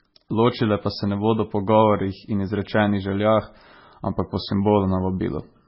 Ločile pa se ne bodo po govorih in izrečenih željah, ampak po simbolu na vabilu.